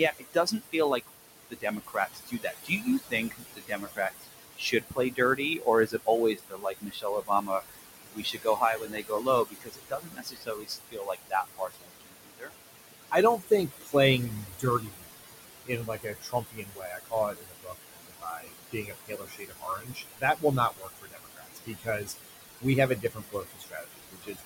yet it doesn't feel like the Democrats do that. Do you think that the Democrats should play dirty, or is it always the like Michelle Obama, we should go high when they go low? Because it doesn't necessarily feel like that part's working either. I don't think playing dirty in like a Trumpian way, I call it in the book uh, by being a paler shade of orange, that will not work for Democrats because we have a different political strategy, which is